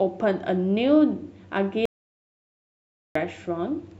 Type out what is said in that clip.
opened a new Agedashi restaurant